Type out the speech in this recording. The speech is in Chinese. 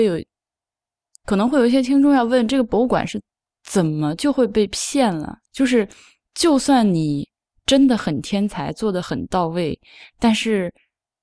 有，可能会有一些听众要问，这个博物馆是怎么就会被骗了？就是就算你真的很天才，做的很到位，但是